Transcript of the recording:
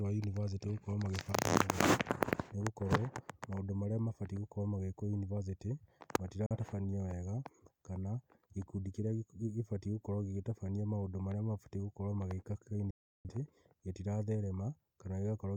a yunivasĩtĩ gũkorwo magĩbanga mũgomo nĩ gũkorwo maũndũ marĩa mabatiĩ gũkorwo magĩkwo yunivasĩtĩ matiratabanio wega, kana gĩkundi kĩrĩa gĩbatiĩ gũkorwo gĩgĩtabania maũndũ marĩa mabatiĩ gũkorwo magĩka kĩa yunivasĩtĩ gĩtiratherema kana gĩgakorwo